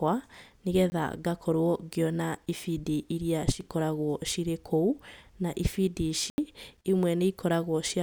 nĩgetha ngakorwo ngĩona ibindi iria cikoragwo cirĩ kũu, na ibindi ici imwe nĩcikoragwo cia